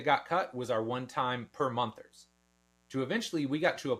got cut was our one time per monthers to eventually we got to a